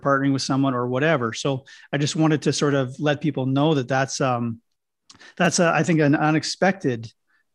partnering with someone or whatever so i just wanted to sort of let people know that that's um that's a, I think an unexpected